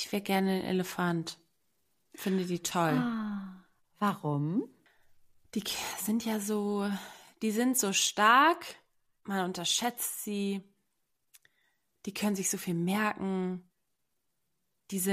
Ich wäre gerne ein Elefant. Finde die toll. Ah, warum? Die sind ja so, die sind so stark. Man unterschätzt sie. Die können sich so viel merken. Die sind